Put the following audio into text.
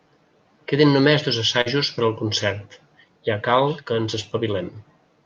Queden només dos assajos per al concert, ja cal que ens espavilem.